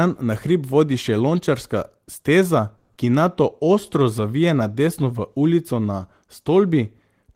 na hrib vodi še Lončarska steza, ki nato ostro zavije na desno v ulico Na Stolbi,